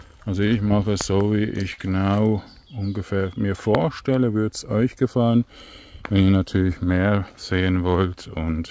Also ich mache es so, wie ich genau ungefähr mir vorstelle, würde es euch gefallen. Wenn ihr natürlich mehr sehen wollt und